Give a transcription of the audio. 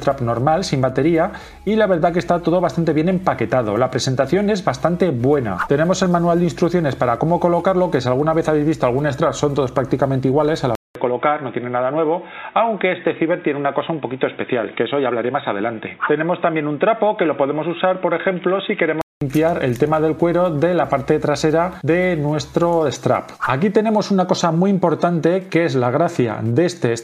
Strap normal, sin batería, y la verdad que está todo bastante bien empaquetado. La presentación es bastante buena. Tenemos el manual de instrucciones para cómo colocarlo, que si alguna vez habéis visto algún son todos prácticamente iguales a la hora de colocar, no tiene nada nuevo, aunque este ciber tiene una cosa un poquito especial, que eso ya hablaré más adelante. Tenemos también un trapo que lo podemos usar, por ejemplo, si queremos limpiar el tema del cuero de la parte trasera de nuestro strap. Aquí tenemos una cosa muy importante que es la gracia de este